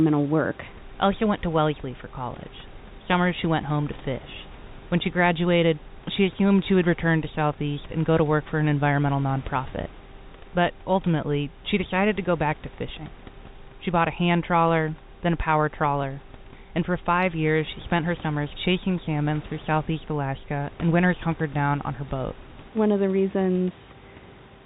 work. Elsa went to Wellesley for college. Summers, she went home to fish. When she graduated, she assumed she would return to Southeast and go to work for an environmental nonprofit. But ultimately, she decided to go back to fishing. She bought a hand troller, then a power troller, and for five years she spent her summers chasing salmon through southeast Alaska and winters hunkered down on her boat. One of the reasons